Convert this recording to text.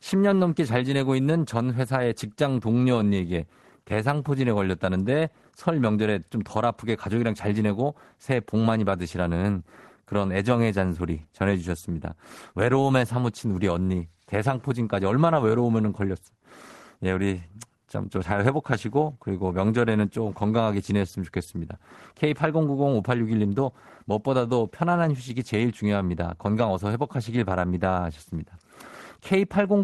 10년 넘게 잘 지내고 있는 전 회사의 직장 동료 언니에게 대상포진에 걸렸다는데 설 명절에 좀 덜 아프게 가족이랑 잘 지내고 새해 복 많이 받으시라는 그런 애정의 잔소리 전해주셨습니다. 외로움에 사무친 우리 언니 대상포진까지 얼마나 외로움에는 걸렸어. 예, 우리 좀잘 회복하시고 그리고 명절에는 좀 건강하게 지내셨으면 좋겠습니다. K80905861님도 무엇보다도 편안한 휴식이 제일 중요합니다. 건강 어서 회복하시길 바랍니다. 하셨습니다.